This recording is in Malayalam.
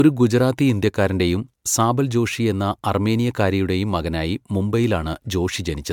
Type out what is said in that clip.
ഒരു ഗുജറാത്തി ഇന്ത്യക്കാരന്റെയും സാബൽ ജോഷി എന്ന അർമേനിയക്കാരിയുടെയും മകനായി മുംബൈയിലാണ് ജോഷി ജനിച്ചത്.